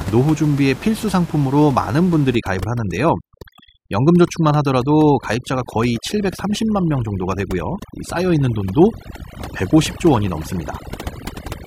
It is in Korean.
노후 준비의 필수 상품으로 많은 분들이 가입을 하는데요. 연금저축만 하더라도 가입자가 거의 730만 명 정도가 되고요. 쌓여 있는 돈도 150조 원이 넘습니다.